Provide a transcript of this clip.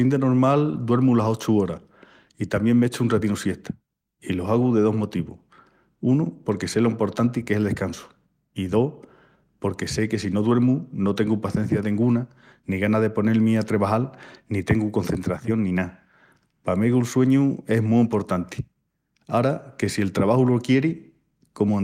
assín de normal duermu las ochu oras i tamién m'echu un ratinu siesta i lo hagu de dos motivus: unu, porque sé lo emportanti que es el descansu i, dos, porque sé que si no duermu no tengu pacencia denguna ni gana de ponel-mi a trebajal ni tengu concentración ni ná. Pa megu'l sueñu es mu emportanti. Ara, que si el trebaju lo quieri, comu